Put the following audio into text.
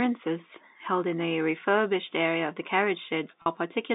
experiences, held in a refurbished area of the carriage shed are particularly